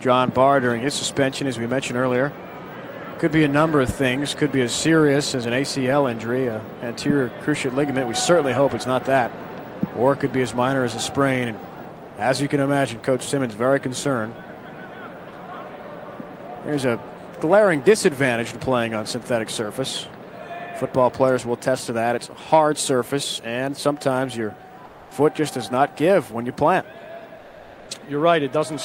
John Barr during his suspension, as we mentioned earlier. Could be a number of things. Could be as serious as an ACL injury, an anterior cruciate ligament. We certainly hope it's not that or it could be as minor as a sprain. And as you can imagine, Coach Simmons very concerned. There's a glaring disadvantage to playing on synthetic surface. Football players will attest to that. It's a hard surface, and sometimes your foot just does not give when you plant. You're right, it doesn't